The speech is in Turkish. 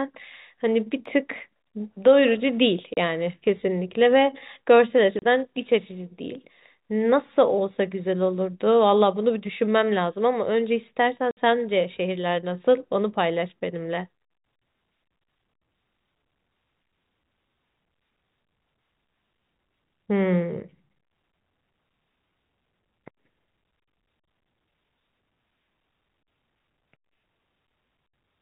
hani bir tık doyurucu değil yani kesinlikle ve görsel açıdan iç açıcı değil. Nasıl olsa güzel olurdu. Valla bunu bir düşünmem lazım ama önce istersen sence şehirler nasıl? Onu paylaş benimle. Hmm.